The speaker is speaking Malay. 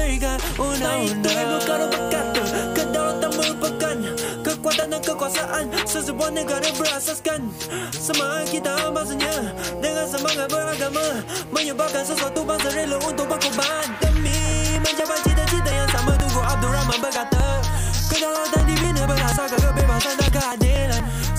terikat undang-undang Naik tuai bukan berkata Kedaulatan merupakan Kekuatan dan kekuasaan Sesebuah negara berasaskan Semangat kita bahasanya Dengan semangat beragama Menyebabkan sesuatu bangsa rela untuk berkorban